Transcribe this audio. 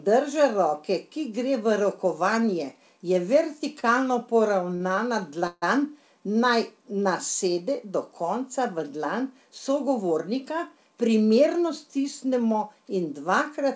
Drža roke, ki gre v rokovanje, je vertikalno poravnana, dlan naj nasede do konca v dlan sogovornika, primerno stisnemo in dvakrat